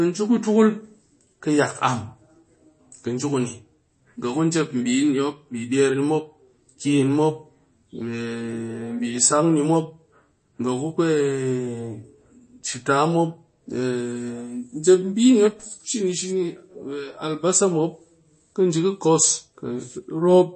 nje ku tukul ka yak am ki nji kuni nga ku njep der ni mop kin ni mop, bi sang ni mop nga kwe shita ni mop, njep bi ni mop shini-shini, albasa mop ki nji ka kos ka rop